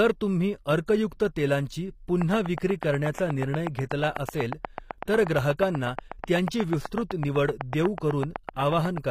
जर तुम्ही अर्कयुक्त तेलांची पुन्हा विक्री करण्याचा निर्णय घेतला असेल, तर ग्राहकांना त्यांची विस्तृत निवड देऊ करून आवाहन